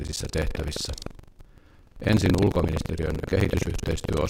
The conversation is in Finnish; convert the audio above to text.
tehtävissä. Ensin ulkoministeriön kehitysyhteistyöosastolla,